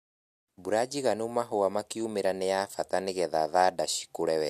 Mbura njigano mahũa makiumĩra nĩ ya bata nĩgetha thanda cikũre